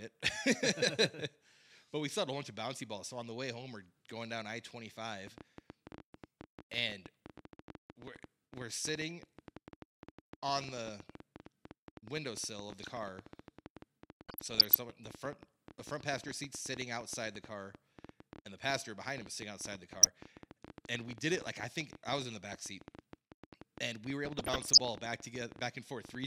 but we saw a bunch of bouncy balls. So on the way home, we're going down I 25 and we're we're sitting on the windowsill of the car. So there's someone the front the front passenger seat sitting outside the car, and the passenger behind him is sitting outside the car. And we did it like I think I was in the back seat, and we were able to bounce the ball back to get back and forth three